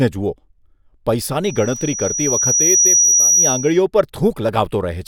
જુઓ. પૈસાની ગણતરી કરતી વખતે તે પોતાની આંગળીઓ પર થૂંક લગાવતો રહે